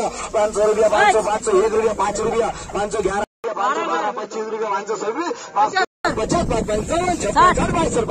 पाँच सौ रुपया पाँच सौ पाँच सौ एक रुपया पाँच रुपया पाँच सौ ग्यारह रुपया पाँच सौ बारह पच्चीस रुपया पाँच सौ सौ पचास पचास पंचावन छप्पन बाईस सौ